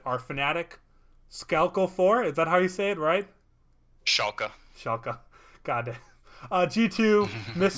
are Fnatic, Scalco Four. Is that how you say it, right? Schalke. Schalke. God damn. Uh, G2,